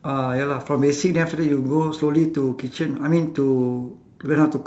ah ya lah from basic then after that you go slowly to kitchen I mean to learn how to